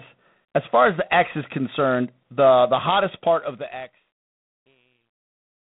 as far as the X is concerned, the the hottest part of the X is